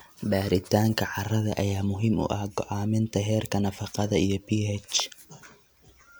Baaritaanka carrada ayaa muhiim u ah go'aaminta heerarka nafaqada iyo pH.